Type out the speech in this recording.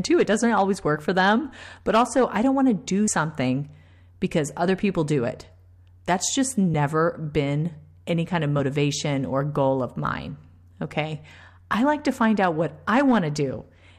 two, it doesn't always work for them. But also, I don't want to do something because other people do it. That's just never been any kind of motivation or goal of mine. Okay. I like to find out what I want to do,